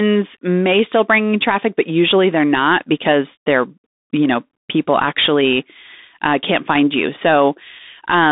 Pins may still bring traffic, but usually they're not because they're, you know, people actually uh, can't find you. So, um,